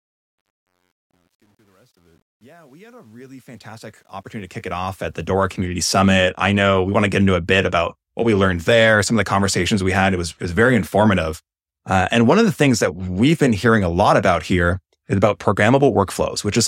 looking forward to, you know, just getting through the rest of it. Yeah, we had a really fantastic opportunity to kick it off at the Dora Community Summit. I know we want to get into a bit about what we learned there, some of the conversations we had. It was, it was very informative. Uh, and one of the things that we've been hearing a lot about here is about programmable workflows, which is